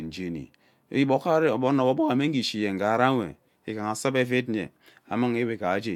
jeni ono we ogbogame ugee ishi yee ughara eme egha soap evid enye ammang ewe gahge